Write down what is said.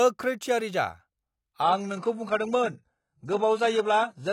गोख्रै थियारि जा! आं नोंखौ बुंखादोंमोन गोबाव जायोब्ला